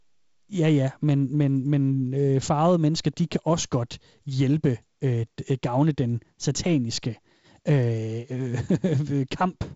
ja, ja, men, men, men øh, farvede mennesker, de kan også godt hjælpe, øh, gavne den sataniske øh, øh, kamp